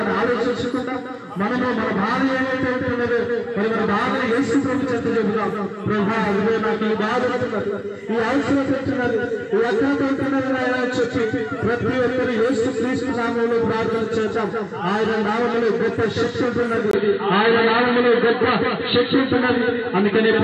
అని ఆలోచన తెలుసుకుందాం మనము మన బాధ ఏమైతే ఉంటున్నదో మరి మన బాధను యేసు ప్రభు చెత్త చెబుదాం ప్రభా ఇదే నాకు ఈ బాధ ఈ అవసరం ఉంటున్నది ఈ అక్కడ ఉంటున్నది ఆయన ప్రతి ఒక్కరు యేసు క్రీస్తు నామంలో ప్రార్థన చేద్దాం ఆయన నామంలో గొప్ప శక్తి ఉంటున్నది ఆయన నామంలో గొప్ప శక్తి ఉంటున్నది అందుకని